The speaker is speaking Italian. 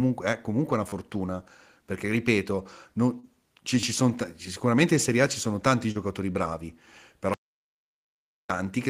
comunque, è comunque una fortuna, perché ripeto, non, ci, ci sono, sicuramente in Serie A ci sono tanti giocatori bravi, però tanti che